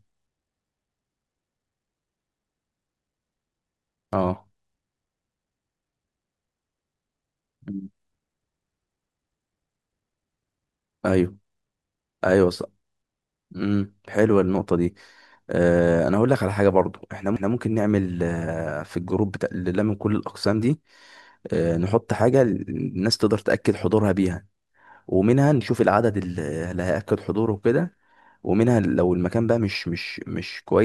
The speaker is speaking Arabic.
اه مم. ايوه ايوه صح امم حلوه النقطه دي آه انا هقول لك على حاجه برضو احنا ممكن نعمل آه في الجروب بتاع اللي من كل الاقسام دي آه، نحط حاجة الناس تقدر تأكد حضورها بيها ومنها نشوف العدد ال- اللي هيأكد حضوره وكده ومنها لو المكان بقى مش مش مش